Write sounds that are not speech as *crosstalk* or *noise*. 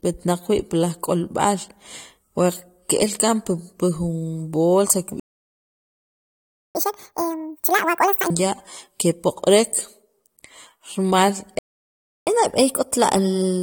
pi petnaq wii' pi laj k'olb'al wa ke'el kaan pi jun bolsa kib'ixek *hesitation* chila' wa k'o laj saqa'n ya' kipoq'erek rimal e nab'eey k'ot la'